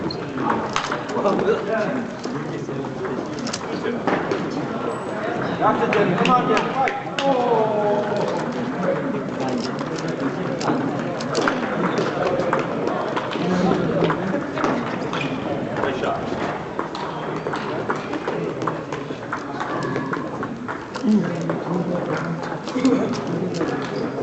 This is the